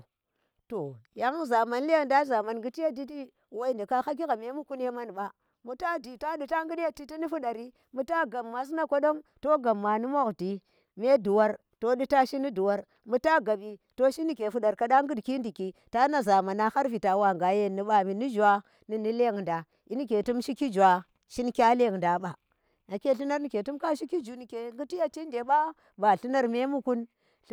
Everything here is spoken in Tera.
to yan zama lendang zaman ghuti ye shiti woi jeka hhaki hha me mukun ye man ba, bu taji tadi ta ghud ye chiti ni pudari, bu ta gab masna kodon to di tashi me duwar bu ta gabi to shi ndike fudar kada ghudki ndigi, tana zamana har vitam wa nga yen ni bami ni zhua. ni ni lendagang kyi nike tum shiki ni zhua, chin kya lengdang ba, nake thlunar mye mukun,